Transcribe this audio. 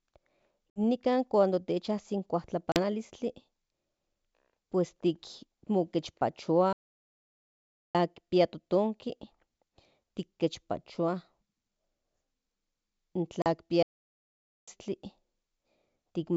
Nikan kuak techazi in kuatlapanaliztli pues mokinpachua intla pia totonki tikechpachua intla pia tlatlazistli